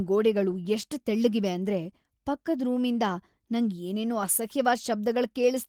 ಗೋಡೆಗಳು ಎಷ್ಟ್ ತೆಳ್ಳುಗಿವೆ ಅಂದ್ರೆ ಪಕ್ಕದ್ ರೂಮಿಂದ ನಂಗ್‌ ಏನೇನೋ ಅಸಹ್ಯವಾದ್ ಶಬ್ದಗಳ್ ಕೇಳಿಸ್ತಾ